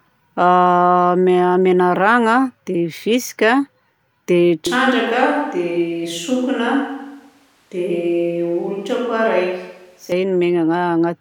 a me- menaragna, dia vitsika a, dia trandraka a, dia sokona a, dia holitra koa raika. Izay ny miaina